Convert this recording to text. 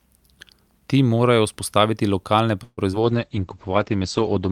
Ti morajo vzpostaviti lokalne proizvodnje in kupovati meso od